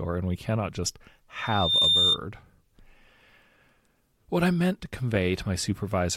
and we cannot just have a bird. What I meant to convey to my supervisor